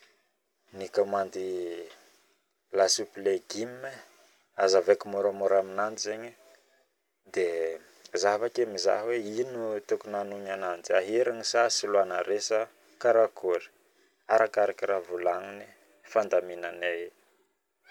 nikomandy lasopy legim e avake mizaha raha tokony hanogny ananjy aherigny sa soloanareo sa karakory arakaraka raha ifandaminanay eo